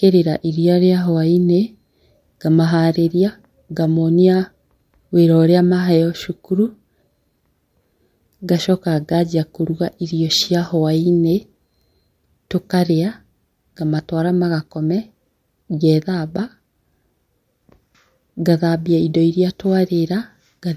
iriia rĩa hwaĩ-inĩ, ngamaharĩria, ngamonia wĩra ũrĩa maheo cukuru, ngacoka nganjia kũruga irio cia hũainĩ, tũkarĩa, ngamatwara magakome , ngethamba ,ngathambia indo iria twarĩra. Ngathiĩ